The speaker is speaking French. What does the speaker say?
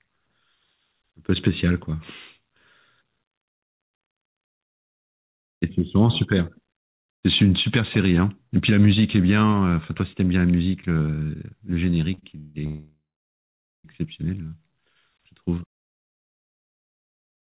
un peu spéciale, quoi. Et c'est vraiment super. C'est une super série, hein. Et puis, la musique est bien. euh, Enfin, toi, si t'aimes bien la musique, le, le générique, il est exceptionnel, je trouve.